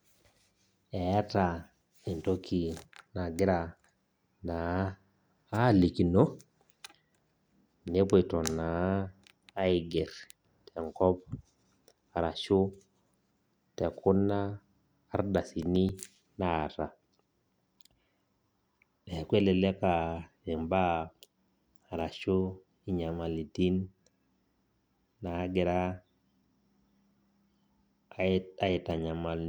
eeta niche enaimakita nepoito naa aigerr enkop tekuna ardasini naata. Elelek aa inyamalaritin naagira aitanyamal